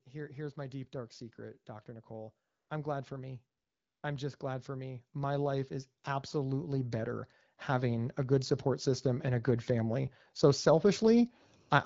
here here's my deep dark secret, Dr. Nicole. I'm glad for me. I'm just glad for me. My life is absolutely better having a good support system and a good family. So selfishly, I-